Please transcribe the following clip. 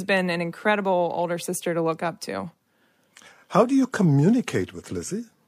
been an incredible older sister to look up to. How do you communicate with Lizzie?